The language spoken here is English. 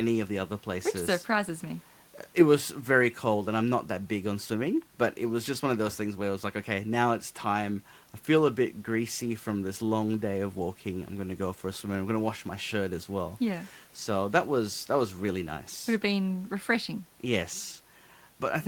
any of the other places. Which surprises me it was very cold and I'm not that big on swimming, but it was just one of those things where I was like, okay, now it's time. I feel a bit greasy from this long day of walking. I'm going to go for a swim and I'm going to wash my shirt as well. Yeah. So that was that was really nice. Would have been refreshing. Yes. But I